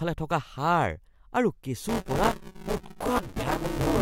থকা সাৰ আৰু কেঁচুৰ পৰা উৎকট বেয়া গোন্ধ